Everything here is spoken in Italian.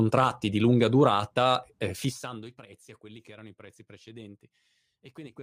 contratti di lunga durata eh, fissando i prezzi a quelli che erano i prezzi precedenti e quindi